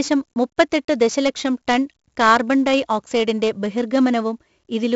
മുപ്പത്തെട്ടു ദശലക്ഷം ton‍ carbon ഡൈഓക്സൈഡിന്റെ ബഹിർഗമനവും